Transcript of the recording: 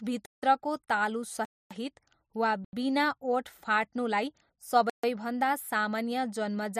मुखभित्रको तालुसहित वा बिना ओठ फाट्नुलाई सबैभन्दा सामान्य जन्मजात